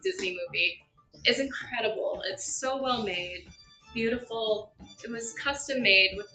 Disney movie. It's incredible. It's so well made, beautiful. It was custom made with